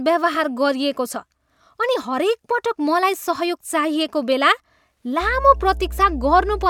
व्यवहार गरिएको छ अनि हरेक पटक मलाई सहयोग चाहिएको बेला लामो प्रतीक्षा गर्नुपरेको